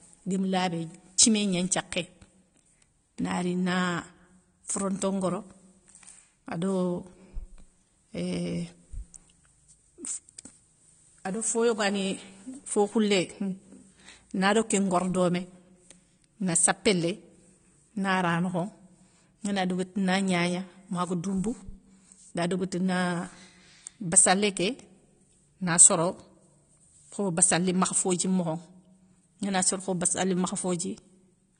guémi labé timé gna nthiakhéy, nari na foronto ngoro ado euuuhhh foyogani fo khoulé naro kén ngoro domé, na sapé ley na ra nokho ngana dougouta na gnagna maga doumbou nda dougouta na bassalé ké na soro kho bassali makhfodji mokho. Ngana soro kho bassali makhfodji